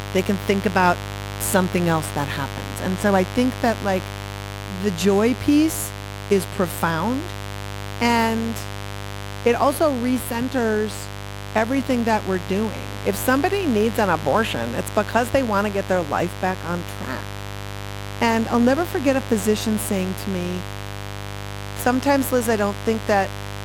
they can think about something else that happens. And so I think that like the joy piece is profound and it also recenters everything that we're doing. If somebody needs an abortion, it's because they want to get their life back on track. And I'll never forget a physician saying to me, Sometimes, Lizz, I don't think that